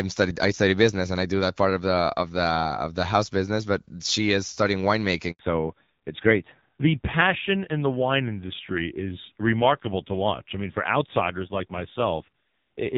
studied, I study business and I do that part of the of the of the house business, but she is studying winemaking, so it's great. The passion in the wine industry is remarkable to watch. I mean, for outsiders like myself, it's